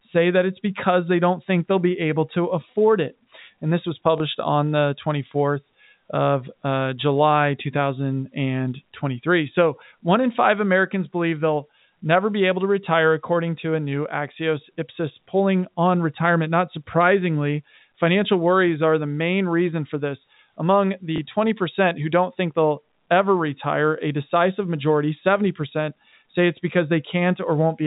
say that it's because they don't think they'll be able to afford it. And this was published on the 24th of uh, July 2023. So one in five Americans believe they'll never be able to retire, according to a new Axios Ipsos polling on retirement. Not surprisingly, financial worries are the main reason for this. Among the 20% who don't think they'll ever retire, a decisive majority, 70%, say it's because they can't or won't be